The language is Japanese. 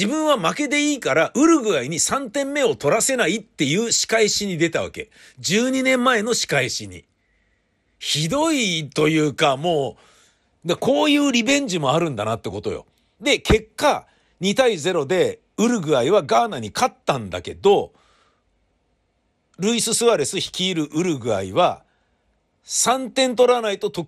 分は負けでいいからウルグアイに3点目を取らせないっていう仕返しに出たわけ。12年前の仕返しに。ひどいというかもう、で、こういうリベンジもあるんだなってことよ。で、結果、2対0でウルグアイはガーナに勝ったんだけど、ルイス・スアレス率いるウルグアイは、3点取らないと得